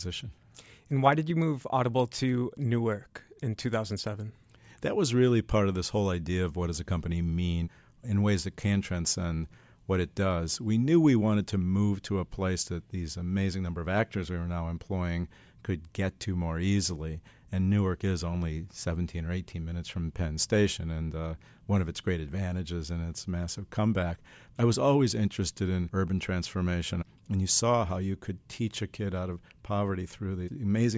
acquisition. And why did you move Audible to Newark in 2007? That was really part of this whole idea of what does a company mean in ways that can transcend what it does. We knew we wanted to move to a place that these amazing number of actors we were now employing could get to more easily. And Newark is only 17 or 18 minutes from Penn Station, and uh, one of its great advantages in its massive comeback. I was always interested in urban transformation, and you saw how you could teach a kid out of poverty through the amazing